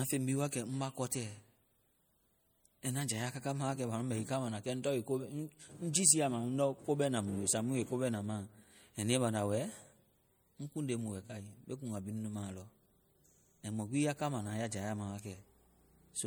feŋ bi wakɛ ŋ ba kɔtɛ. And na jaya kaka ma wakɛ banda mu ŋ bɛ wi kaama na. Kɛ ŋ tɔŋ wi ko-ŋ giisia ma ndɔ ko bɛna mu wi. Saŋmu ŋge ko bɛna ma. And niiɛ banda wɛ, ŋ kuŋde mu kai. Me kuŋ a bi nunu ma lɔ. And mɔ gbi ya kaama na, ya jaya ma wakɛ.